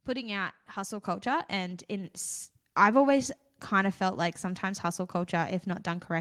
putting out hustle culture, and in s- I've always kind of felt like sometimes hustle culture, if not done